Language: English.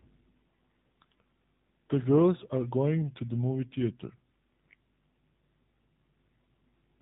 The girls are going to the movie theater.